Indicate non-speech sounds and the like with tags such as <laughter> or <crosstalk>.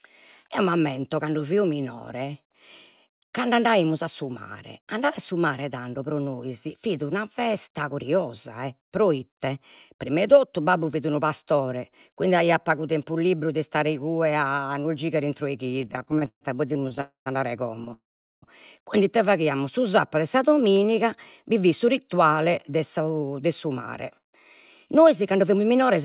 Eo m'ammento cando fio minore, cand'andaimus a su mare, andare a su mare fit pro nois una festa curiosa <hesitation> proite, primu 'e tottu babbu fit unu pastore, quindi aiat pagu tampus liberu de istare igue a nos gighere intro 'e chida, comente podimus andare como. Quindi ite faghiamus, su sapadu e sa dominiga bi fit su rituale de su de su mare, nois cando fimus minores